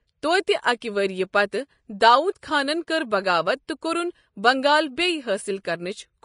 توتہ اکہِ ؤریہ پتہٕ داوود خانن کٔر بغاوت تہٕ کوٚرن بنگال بیٚیِہ حٲصِل کرنٕچ